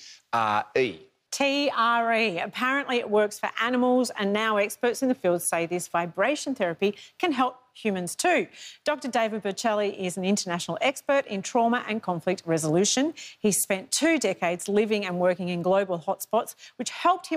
TRE. Apparently, it works for animals, and now experts in the field say this vibration therapy can help humans too. Dr. David Berceli is an international expert in trauma and conflict resolution. He spent two decades living and working in global hotspots, which helped him